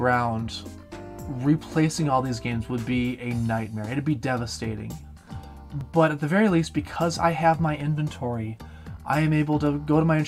ground, replacing all these games would be a nightmare. It'd be devastating. But at the very least, because I have my inventory, I am able to go to my